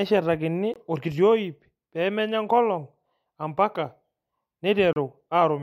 neshetakini orkiti oip pee menya onkolong ampaka neiteru aarumisha.